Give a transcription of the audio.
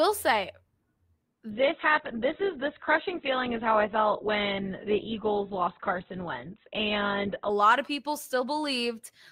will say, this happened. This is this crushing feeling is how I felt when the Eagles lost Carson Wentz, and a lot of people still believed